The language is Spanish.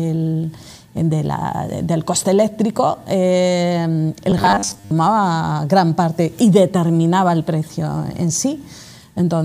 del coste eléctrico, eh, el gas tomaba gran parte y determinaba el precio en sí.